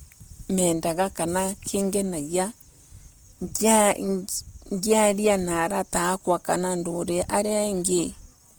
mendaga. kana kinaengia ngiaria na arata akwa kana andu aria engii